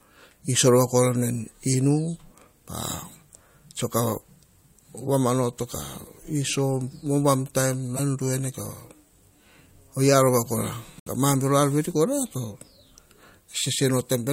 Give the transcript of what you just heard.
iso kora nu en inu, ka tsiako va ma noto, umbam taim na en ruene ka oh via rova kora, mar bero veri kora, sese no taim